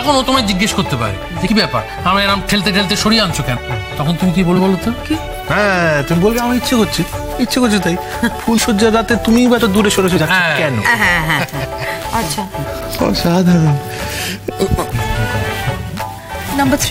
তখন ও তোমায় জিজ্ঞেস করতে পারে যে কি ব্যাপার আমার এরম ঠেলতে ঠেলতে সরিয়ে আনছো কেন তখন তুমি কি বলবে বলো তো কি হ্যাঁ তুমি বলবে আমার ইচ্ছে করছে ইচ্ছে করছে তাই ফুলসজ্জার রাতে তুমি বা এত দূরে সরে যাচ্ছ হ্যাঁ। কেন হ্যাঁ, হ্যাঁ, আচ্ছা অসাধারণ নাম্বার থ্রি